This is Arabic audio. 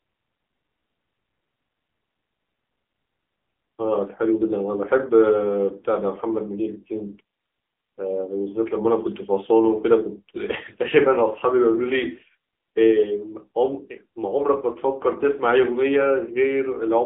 اه ده حلو جدا انا بحب آه، بتاع ده محمد منير الكينج آه، بالذات لما انا كنت في اسوان وكده كنت تقريبا اصحابي بيقولوا لي إيه، عم- ما عمرك ما تفكر تسمع اي اغنيه غير